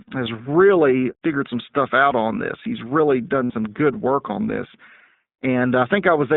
has really figured some stuff out on this. He's really done some good work on this. And I think I was